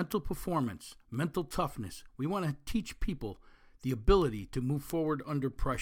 mental performance, mental toughness. We want to teach people the ability to move forward under pressure.